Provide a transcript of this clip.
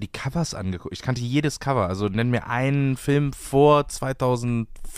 die Covers angeguckt. Ich kannte jedes Cover. Also nenn mir einen Film vor 2004.